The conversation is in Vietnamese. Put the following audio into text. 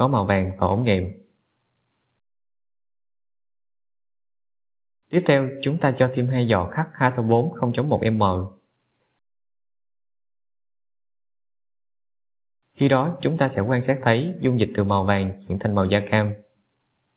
có màu vàng vào ống nghiệm. Tiếp theo, chúng ta cho thêm hai giọt H264 0.1 m. Khi đó, chúng ta sẽ quan sát thấy dung dịch từ màu vàng chuyển thành màu da cam